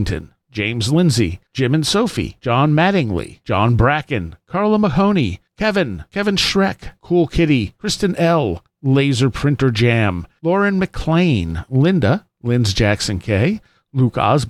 James Lindsay, Jim and Sophie, John Mattingly, John Bracken, Carla Mahoney, Kevin, Kevin Schreck, Cool Kitty, Kristen L., Laser Printer Jam, Lauren McLean, Linda, Linz Jackson K., Luke